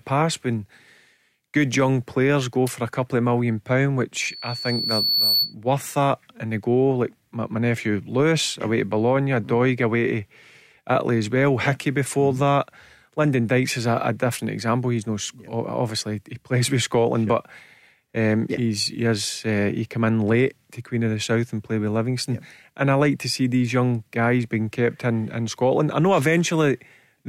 past when good young players go for a couple of million pound, which I think they're they're worth that, and they go like my, my nephew Lewis away to Bologna, Doig away to Italy as well. Hickey before mm. that. Lyndon Dykes is a, a different example. He's no yeah. obviously he plays with Scotland, but um, yeah. he's he has uh, he come in late to Queen of the South and play with Livingston. Yeah. And I like to see these young guys being kept in in Scotland. I know eventually they